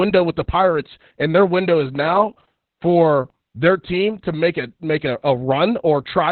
window with the Pirates and their window is now for their team to make a make a, a run or try